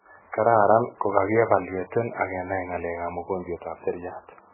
kararan kokakievaluaten akenai ngalekap mogonjwet ap seriat